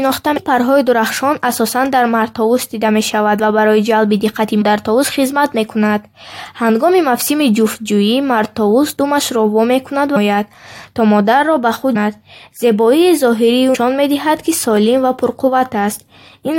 шинохта парҳои дурахшон асосан дар мардтовус дида мешавад ва барои ҷалби диққати модартовус хизмат мекунад. Ҳангоми мавсими ҷуфтҷӯӣ, мардтовус думашро во мекунад менамояд, то модарро ба худ кунад. Зебоии зоҳирии нишон медиҳад, ки солим ва пурқувват аст. Ин